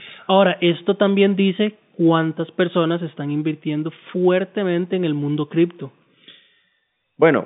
Ahora, esto también dice cuántas personas están invirtiendo fuertemente en el mundo cripto. Bueno,